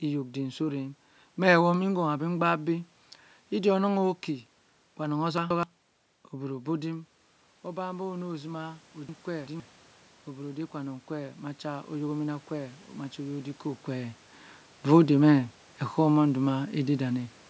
eyok dim soh orem meh woh minghom apin gbaak bi edi onung deeh kwanen otogha oboro obodim obanbo no osina udim kwe oboro odey akwanem kwe ma cha ayok minah kwe ma cha oyomina kwe ofuh odey meh ahu munduma etem ede deneh